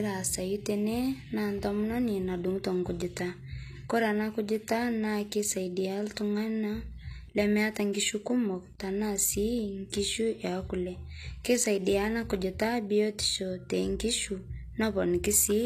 aasai tenee naa ntomononi nadungitoo nkujita kore ana kujita naa keisaidia ltunganaa lemeata nkishu kumoo tanaa sii nkishu ekule keisaidia ana kujita biotisho te nkishu noponikii sii